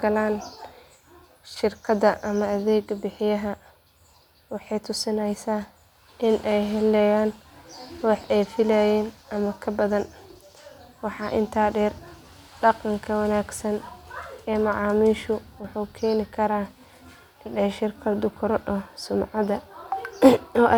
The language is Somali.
shirkadda ama adeeg bixiyaha waxay tusinaysaa in ay helayaan wax ay filayeen ama ka badan. Waxaa intaa dheer dhaqanka wanaagsan ee macaamiisha wuxuu keeni karaa in ay shirkaddu korodho sumcadda oo